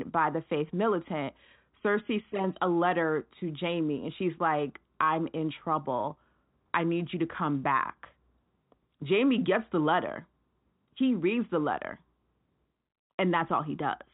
by the faith militant, Cersei sends a letter to Jaime and she's like, I'm in trouble. I need you to come back. Jaime gets the letter. He reads the letter. And that's all he does.